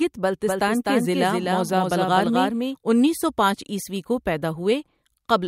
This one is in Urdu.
بلتستان کے ضلع موضع بلغار میں انیس سو پانچ عیسوی کو پیدا ہوئے قبل